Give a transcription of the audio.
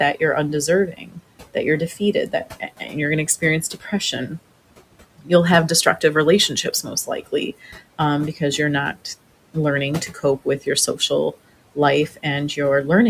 that you're undeserving, that you're defeated, that and you're going to experience depression. You'll have destructive relationships most likely um, because you're not learning to cope with your social life and your learning